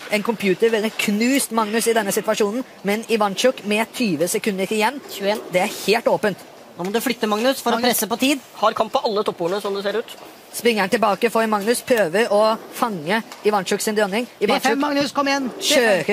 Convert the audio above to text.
En computer ville knust Magnus i denne situasjonen, men Ivanchuk med 20 sekunder igjen. 21. Det er helt åpent. Nå må du flytte Magnus for Magnus. å presse på tid. Har kamp på alle toppordene, som sånn det ser ut. Springeren tilbake for Magnus, prøver å fange Ivanchuk sin dronning. Ivanchuk B5, Magnus, kom igjen. B5.